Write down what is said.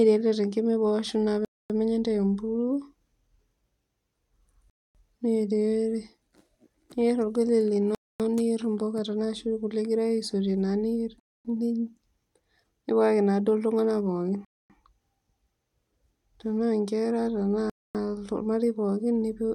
tenkima eboo pemekintar empuruo niyier orgali lino ashu mbuka tanaa ninche egirai aisotie naa ninche nipikaki naa ltunganak pookin tanaa nkera tanaa ormarei pookin